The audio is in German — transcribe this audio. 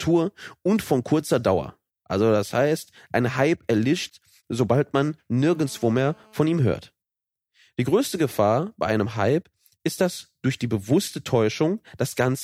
Natur und von kurzer Dauer. Also das heißt, ein Hype erlischt, sobald man nirgendswo mehr von ihm hört. Die größte Gefahr bei einem Hype ist das durch die bewusste Täuschung das Ganze